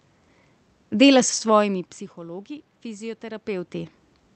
Dela s svojimi psihologi, fizioterapevti.